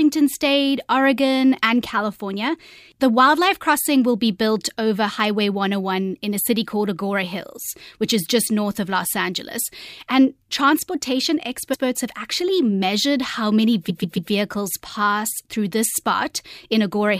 state, Oregon, and California. The wildlife crossing will be built over Highway 101 in a city called Agoura Hills, which is just north of Los Angeles. And transportation experts have actually measured how many vehicles pass through this spot in Agoura